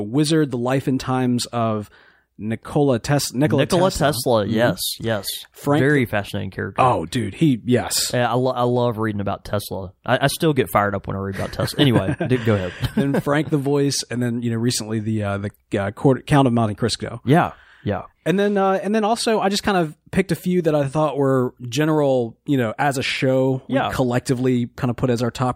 Wizard: The Life and Times of Nikola, Tes- Nikola, Nikola Tesla. Tesla mm-hmm. Yes, yes. Frank, very fascinating character. Oh, dude, he yes. Yeah, I, lo- I love reading about Tesla. I-, I still get fired up when I read about Tesla. Anyway, dude, go ahead. then Frank the Voice, and then you know recently the uh, the uh, Count of Monte Cristo. Yeah, yeah. And then uh, and then also I just kind of picked a few that I thought were general, you know, as a show we yeah. collectively kind of put as our top